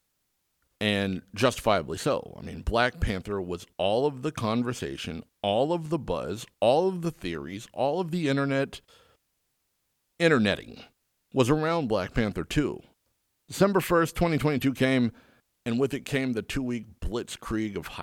And justifiably so. I mean, Black Panther was all of the conversation, all of the buzz, all of the theories, all of the internet interneting was around Black Panther 2. December 1st, 2022 came, and with it came the two week blitzkrieg of